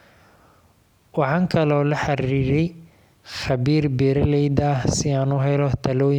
Waxaan kaloo la xiriiray khabiir beeraley ah si aan u helo talooyin